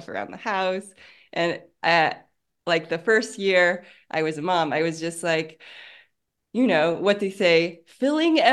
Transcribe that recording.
around the house. And at like the first year I was a mom, I was just like, you know, what they say, filling